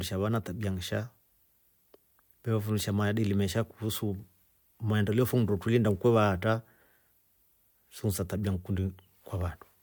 fundisha wana tabia nsha, we fundisha maadili mesha kuhusu maendelo fo nndu tuliinda kweva atra, nso tabia ngikundi kwa vandu.